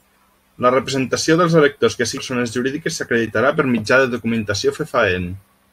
La representació dels electors que persones jurídiques s'acreditarà per mitjà de documentació fefaent.